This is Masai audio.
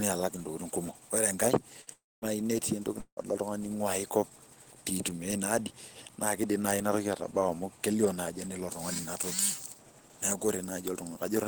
alak intokitin kumok, kore enkae naai Iniorder oltungani kulie tokitin nainguaa ai koop , piitumia inadi naa kebau amu kelio ajo enilo tungani ina toki, neeku kajoki